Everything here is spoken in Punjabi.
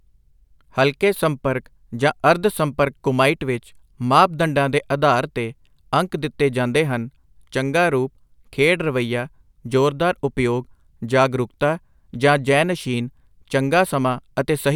ਹਲਕੇ ਸੰਪਰਕ ਜਾਂ ਅਰਧ ਸੰਪਰਕ ਕੁਮਾਈਟ ਵਿੱਚ, ਮਾਪਦੰਡਾਂ ਦੇ ਅਧਾਰ ਤੇ ਅੰਕ ਦਿੱਤੇ ਜਾਂਦੇ ਹਨ ਚੰਗਾ ਰੂਪ, ਖੇਡ ਰਵੱਈਆ, ਜ਼ੋਰਦਾਰ ਉਪਯੋਗ, ਜਾਗਰੂਕਤਾ ਜਾਂ ਜ਼ੈਨਸ਼ੀਨ, ਚੰਗਾ ਸਮਾਂ ਅਤੇ ਸਹੀ